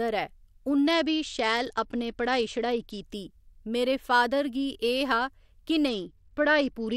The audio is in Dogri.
ऐ उन्नै बी शैल अपने पढ़ाई शढ़ाई कीती मेरे फादर गी एह् हा कि नेईं पढ़ाई पूरी